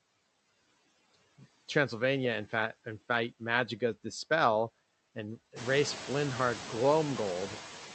Transylvania and, fight and fight Magica De Spell, and race Flintheart Glomgold